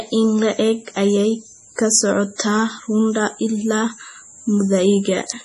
in le'eg ayay ka socotaa runda ilaa muthaiga?